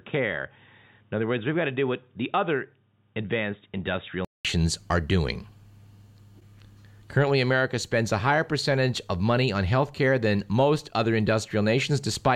care. In other words, we've got to do what the other advanced industrial nations are doing. Currently, America spends a higher percentage of money on healthcare than most other industrial nations, despite